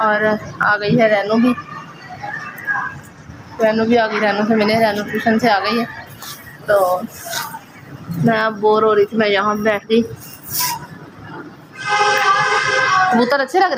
और आ गई है रैनो भी रैनो भी आ गई रैनो से मिले रैनो ट्यूशन से आ गई है तो मैं अब बोर हो रही थी मैं यहाँ बैठ गई कबूतर अच्छे लग